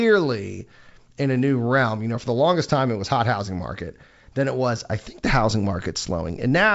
clearly in a new realm. You know, for the longest time it was hot housing market. Then it was, I think the housing market's slowing. And now